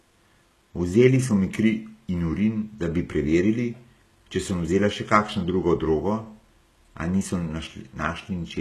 Vzeli so mi kri in urin, da bi preverili, če sem vzela še kakšno drugo drogo, a niso našli